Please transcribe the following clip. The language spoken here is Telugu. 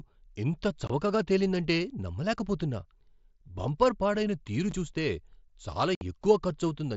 ఇంత చవకగా తేలిందంటే నమ్మలేకపోతున్నా! బంపర్ పాడైన తీరు చూస్తే చాలా ఎక్కువ ఖర్చవుతుందని